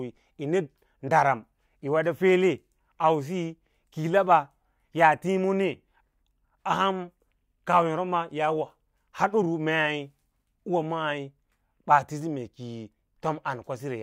yi nəd daram yi weɗe feele ꞌisis ausiyi yi laba ɓaa tiĩ monee a ham kauyôrma ɓa yaa wo har ɗuru mee ɓaa tisə an kwasiraya